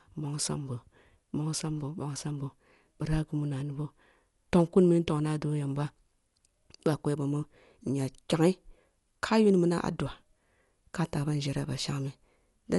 nbongsam boh-nbongsan bon ba ghi mu ngha ni boh tong kun mun ntongu ah do boh akwa bamu nya kyanghe ka yuni minam ah dua ka ta bam njere ba shangme da